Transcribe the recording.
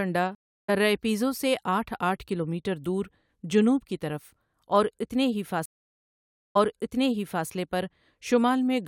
چنڈہ درہ پیزو سے آٹهہ آٹھ کلومیٹر دور جنوب کی طرف اور اتنے ہی فاصلے پر شمال میں